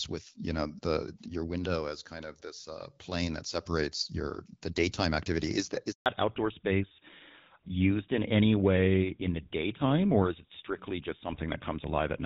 with you know the your window as kind of this uh, plane that separates your the daytime activity. Is that is that outdoor space used in any way in the daytime, or is it strictly just something that comes alive at